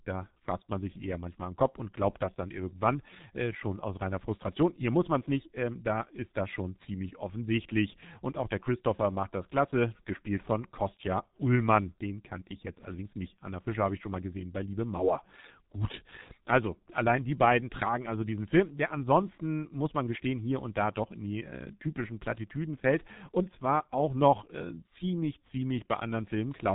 Da fasst man sich eher manchmal im Kopf und glaubt das dann irgendwann äh, schon aus reiner Frustration. Hier muss man es nicht, ähm, da ist das schon ziemlich offensichtlich. Und auch der Christopher macht das klasse, gespielt von Kostja Ullmann. Den kannte ich jetzt allerdings nicht. Anna Fischer habe ich schon mal gesehen bei Liebe Mauer. Gut. Also, allein die beiden tragen also diesen Film, der ansonsten, muss man gestehen, hier und da doch in die äh, typischen Plattitüden fällt. Und zwar auch noch äh, ziemlich, ziemlich bei anderen Filmen klaut.